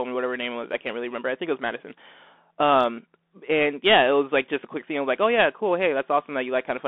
me whatever her name was. I can't really remember. I think it was Madison. Um, and yeah, it was like just a quick thing. I was like, oh yeah, cool. Hey, that's awesome that you like kind of